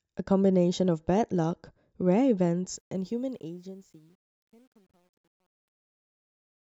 a combination of bad luck rare events and human agency can compound to become something never before